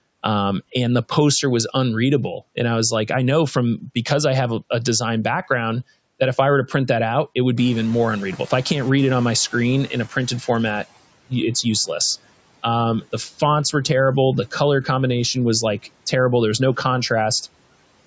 Um, and the poster was unreadable. And I was like, I know from because I have a, a design background that if I were to print that out, it would be even more unreadable. If I can't read it on my screen in a printed format, it's useless. Um, the fonts were terrible. The color combination was like terrible. There was no contrast.